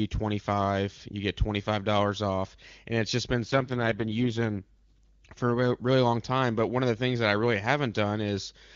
PJB25. You get $25 off. And it's just been something I've been using for a really long time. But one of the things that I really haven't done is